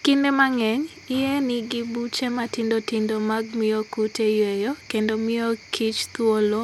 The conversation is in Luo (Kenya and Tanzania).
Kinde mang'eny, iye nigi buche matindo tindo mag miyo kute yueyo kendo miyo kichthuolo